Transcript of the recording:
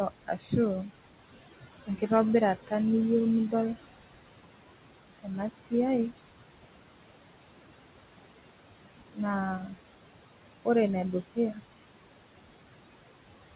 ashu enkitobirata niyeu nidol tenasia na ore enedukuya